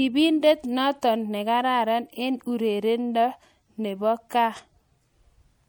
Ripindet notok nekararan eng urerindo ko ngaa?